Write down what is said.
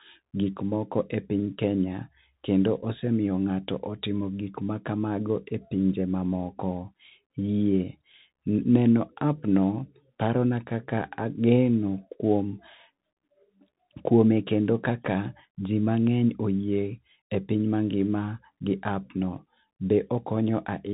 gik moko epiny Kenya . Kendo osemiyo ng'ato otimo gik ma ka mago e pinje moko neno app no paro na kaka ageno kuom kuome kendo kaka ji mang'eny oyie e piny ma ngima gi app no be okonyo